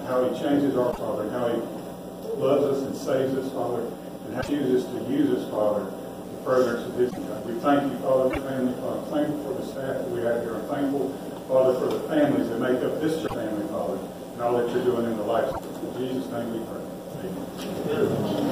how he changes our Father, and how he loves us and saves us, Father, and how chooses to use us, Father, in furtherance of his kingdom. We thank you, Father, family. Father, I'm thankful for the staff that we have here. I'm thankful, Father, for the families that make up this family, Father, and all that you're doing in the lives In Jesus' name we